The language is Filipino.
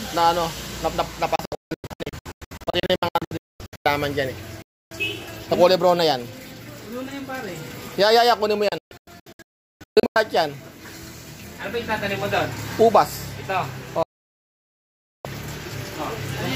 na ano, nap, nap, napasok wala ano eh. Pati na yung mga ano din eh, halaman diyan eh. Sa kulay brown na yan. Kunin na yan pare. Ya ya ya kunin mo yan. Kunin mo lahat yan. Ano ba itatanim mo doon? Ubas. Ito. Oh,